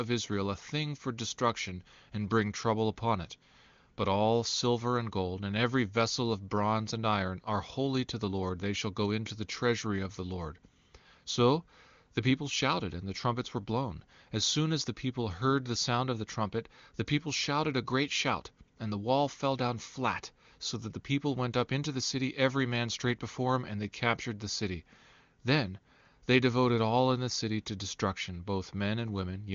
of Israel a thing for destruction, and bring trouble upon it. But all silver and gold, and every vessel of bronze and iron, are holy to the Lord, they shall go into the treasury of the Lord. So the people shouted, and the trumpets were blown. As soon as the people heard the sound of the trumpet, the people shouted a great shout, and the wall fell down flat, so that the people went up into the city, every man straight before him, and they captured the city. Then they devoted all in the city to destruction, both men and women,